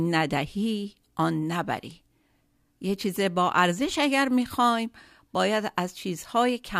ندهی آن نبری یه چیز با ارزش اگر میخوایم باید از چیزهای کم